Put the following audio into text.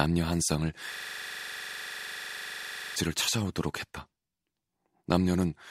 남녀 한 쌍을 가락지를 찾아오도록 했다. 남녀는